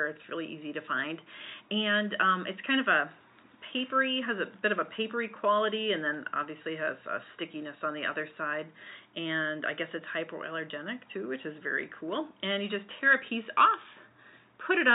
It's really easy to find. And um, it's kind of a papery, has a bit of a papery quality, and then obviously has a stickiness on the other side. And I guess it's hypoallergenic too, which is very cool. And you just tear a piece off put it